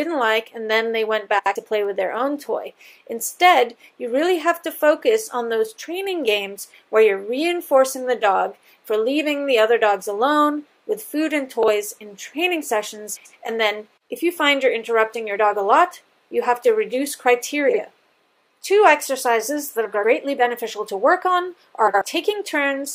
didn't like and then they went back to play with their own toy. Instead, you really have to focus on those training games where you're reinforcing the dog for leaving the other dogs alone with food and toys in training sessions. And then, if you find you're interrupting your dog a lot, you have to reduce criteria. Two exercises that are greatly beneficial to work on are taking turns